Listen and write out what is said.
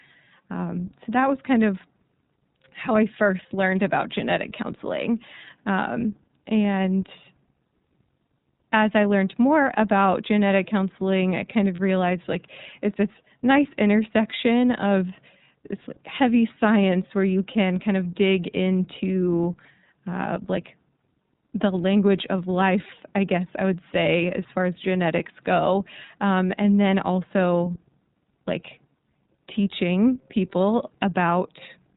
Um, so that was kind of how I first learned about genetic counseling. Um, and as I learned more about genetic counseling, I kind of realized like, is this nice intersection of this like heavy science where you can kind of dig into uh, like the language of life, I guess I would say, as far as genetics go. Um, and then also like teaching people about